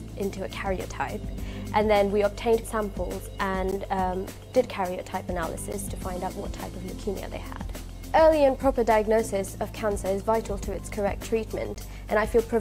into a karyotype. And then we obtained samples and um, did karyotype analysis to find out what type of leukemia they had. Early and proper diagnosis of cancer is vital to its correct treatment and I feel